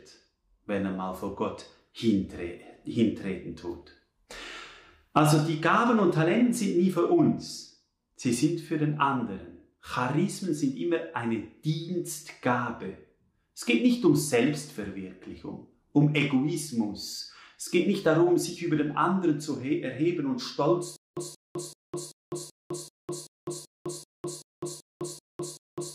wenn er mal vor Gott hintre hintreten tut. Also die Gaben und Talente sind nie für uns, sie sind für den anderen. Charismen sind immer eine Dienstgabe. Es geht nicht um Selbstverwirklichung, um Egoismus. Es geht nicht darum, sich über den anderen zu erheben und stolz